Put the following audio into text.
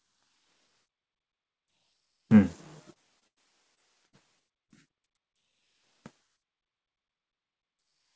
うん。